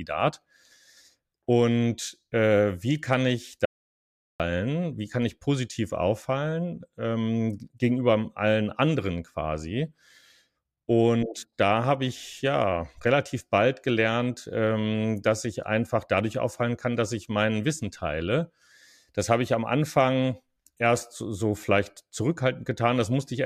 Und äh, wie kann ich auffallen? Wie kann ich positiv auffallen ähm, gegenüber allen anderen quasi? Und da habe ich ja relativ bald gelernt, ähm, dass ich einfach dadurch auffallen kann, dass ich mein Wissen teile das habe ich am Anfang erst so vielleicht zurückhaltend getan. Das musste ich